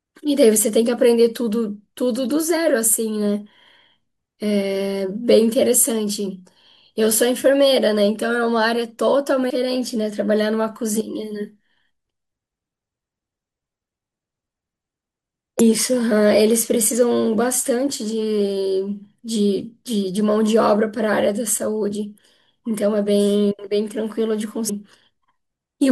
E daí, você tem que aprender tudo, tudo do zero, assim, né? É bem interessante. Eu sou enfermeira, né? Então é uma área totalmente diferente, né? Trabalhar numa cozinha, né? Isso, aham. Eles precisam bastante de, de, de, de mão de obra para a área da saúde. Então é bem, bem tranquilo de conseguir. E